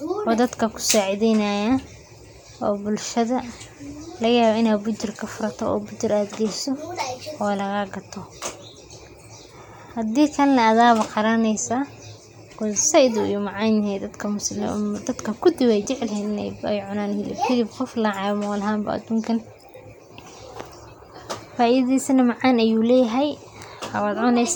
wuxuu dadka ku sacideynayaa oo bulshada lagayabaa inaa bujur kafurato oo bujur ad geyso oo lagagatoh, hadi kale na adaa ba qalaneysaah coz zaid ayuu u macanyehe dadka kudi weyjecelyihin in ay cunaan , hilib qof nacaayo maba lahaan ba adunkan, faidadisa na macaan ayuu leyahay wad cuneysaah